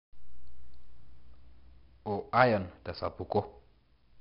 o iron tesapuko.